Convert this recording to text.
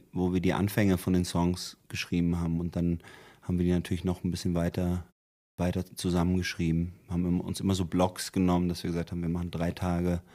wo wir die Anfänge von den Songs geschrieben haben. Und dann haben wir die natürlich noch ein bisschen weiter, weiter zusammengeschrieben. Haben uns immer so Blocks genommen, dass wir gesagt haben, wir machen drei Tage,